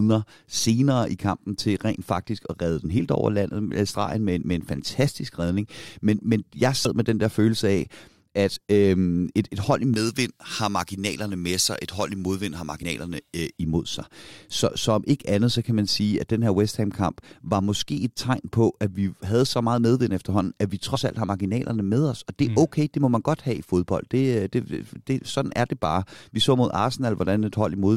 senere i kampen til rent faktisk at redde den helt over landet, stregen med en, med en fantastisk redning. Men, men jeg sad med den der følelse af, at øh, et, et hold i medvind har marginalerne med sig, et hold i modvind har marginalerne øh, imod sig. Så, så om ikke andet, så kan man sige, at den her West Ham-kamp var måske et tegn på, at vi havde så meget medvind efterhånden, at vi trods alt har marginalerne med os, og det er mm. okay, det må man godt have i fodbold. Det, øh, det, det, sådan er det bare. Vi så mod Arsenal, hvordan et hold i